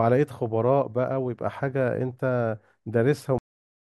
ايد خبراء بقى ويبقى حاجة انت دارسها